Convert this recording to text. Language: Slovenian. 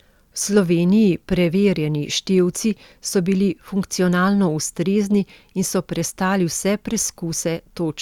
V Sloveniji preverjani števci so bili funkcionalno ustrezni in so prestali vse preskuse